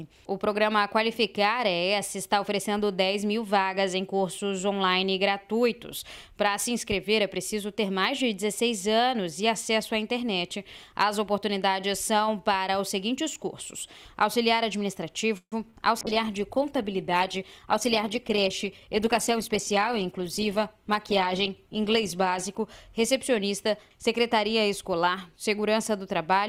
O programa Qualificar é ES está oferecendo 10 mil vagas em cursos online gratuitos. Para se inscrever, é preciso ter mais de 16 anos e acesso à internet. As oportunidades são para os seguintes cursos: auxiliar administrativo, auxiliar de contabilidade, auxiliar de creche, educação especial e inclusiva, maquiagem, inglês básico, recepcionista, secretaria escolar, segurança do trabalho,